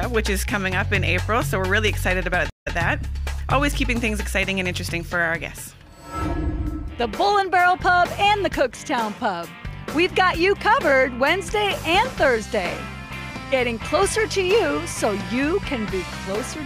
which is coming up in April. So we're really really excited about that. Always keeping things exciting and interesting for our guests. The Bull and Barrel Pub and the Cookstown Pub. We've got you covered Wednesday and Thursday. Getting closer to you so you can be closer